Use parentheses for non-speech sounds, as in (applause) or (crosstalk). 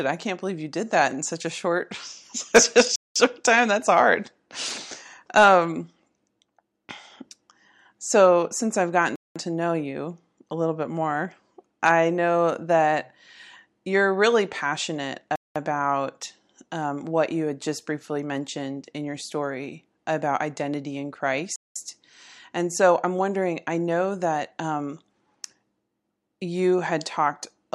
I can't believe you did that in such a short (laughs) such a short time. That's hard. Um so since I've gotten to know you a little bit more, I know that you're really passionate about um, what you had just briefly mentioned in your story about identity in Christ. And so I'm wondering, I know that um, you had talked